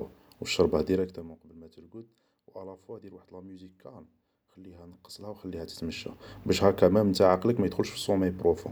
و شربه ديراكتومون قبل ما ترقد و الافوا دير واحد لا موزيك كالم نقصلها ة خليها تتمشى باش هاكا مام نتا عقلك ما يدخلش في الصوماي بروفون,